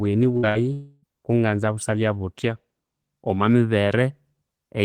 obugheni kunganza busabya buthya omwamibere